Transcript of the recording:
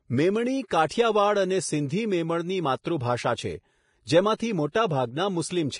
મેમણી કાઠિયાવાડ અને સિંધી મેમણની માતૃભાષા છે, જેમાંથી મોટાભાગના મુસ્લિમ